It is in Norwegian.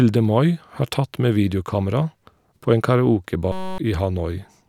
Hilde Moi har tatt med videokamera på en karaokebar i Hanoi.